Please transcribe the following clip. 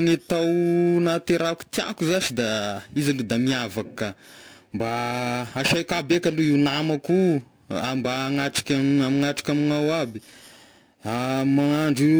tao nahaterahako tiako zashy da izy aloha da miavaka ka, mba hasaiko aby eka aloha io namako io, mba hagnatrika ny hagnatrika amignao aby, mahandro